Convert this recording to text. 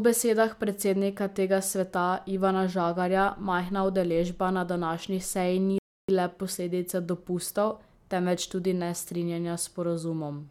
besedah predsednika tega sveta Ivana Žagarja majhna udeležba na današnji seji ni le posledica dopustov, temveč tudi nestrinjanja s sporazumom.